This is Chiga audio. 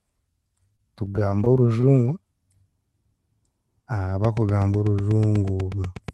tugamba Orujungu, abakugamba Orujungu